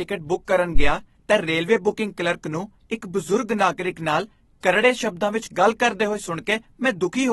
ticket book ਕਰਨ ਗਿਆ ਤਾਂ ਰੇਲਵੇ ਬੁਕਿੰਗ ਕਲਰਕ ਨੂੰ ਇੱਕ ਬਜ਼ੁਰਗ ਨਾਗਰਿਕ ਨਾਲ ਕਰੜੇ ਸ਼ਬਦਾਂ ਵਿੱਚ ਗੱਲ ਕਰਦੇ ਸੁਣ ਕੇ ਮੈਂ ਦੁਖੀ